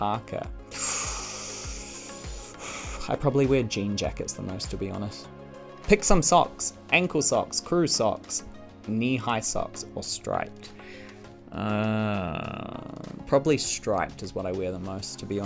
parka. I probably wear jean jackets the most, to be honest. Pick some socks ankle socks, crew socks, knee high socks, or striped. Uh, probably striped is what I wear the most, to be